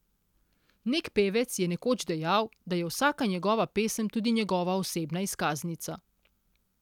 Nek pevec je nekoč dejal, da je vsaka njegova pesem tudi njegova osebna izkaznica.